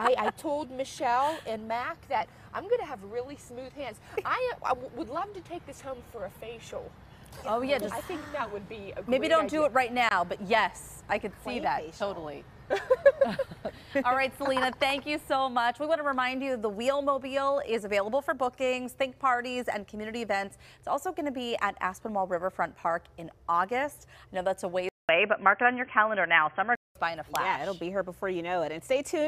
I, I told Michelle and Mac that I'm going to have really smooth hands. I would love to take this home for a facial. Oh yeah, just I think that would be a maybe don't idea. do it right now, but yes, I could see that totally. All right, Celina, thank you so much. We want to remind you the Wheelmobile is available for bookings, think parties, and community events. It's also going to be at Aspinwall Riverfront Park in August. I know that's a ways away, but mark it on your calendar now. Summer goes by in a flash. Yeah, it'll be here before you know it. And stay tuned